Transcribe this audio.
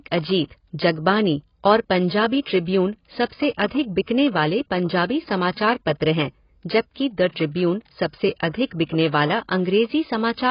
अजीत, जगबानी और पंजाबी ट्रिब्यून सबसे अधिक बिकने वाले पंजाबी समाचार पत्र हैं, जबकि द ट्रिब्यून सबसे अधिक बिकने वाला अंग्रेजी समाचार